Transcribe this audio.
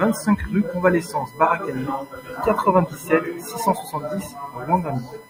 vingt-cinq rUE CONVALESCENCE BARAKANI, quatre-vingt-dix-sept, six cent soixante-dix à Ouangani